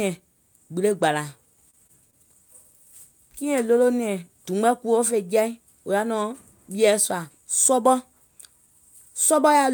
gbile gbàlà, kiìŋ yè ɗolònɛ̀ŋ dùùm mɔɛ kuwo fè jɛi, wò yaà nɔŋ ɓieɛ̀, sɔɓɔ. Sɔɓɔ yaà